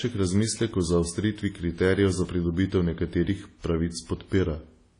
razmislek o zaostritvi kriterijev za pridobitev nekaterih pravic podpira.